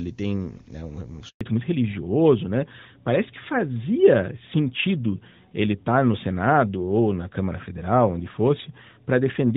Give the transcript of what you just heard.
ele tem é um, um sujeito muito religioso, né? Parece que fazia sentido ele estar tá no Senado ou na Câmara Federal, onde fosse, para defender